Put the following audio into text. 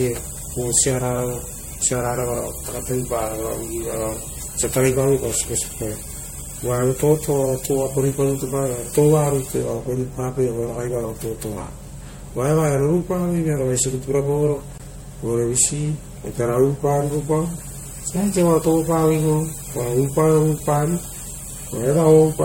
vo siarara ia katakatai para osia tarai pavoepao siposipoaia ova re totoa evo tou rutu pa ruipapapeira osiora oisi toupave oaia rorupavoi vearo vaisi purapaoro vovisi aue